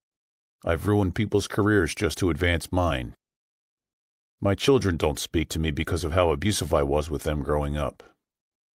I've ruined people's careers just to advance mine. My children don't speak to me because of how abusive I was with them growing up.